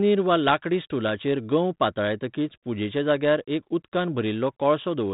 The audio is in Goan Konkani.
वा लाकडी स्टूलाचेर गंव पातळायतकीच पुजेच्या जाग्यार एक उदकान भरिल्लो कोळसो दवरतात.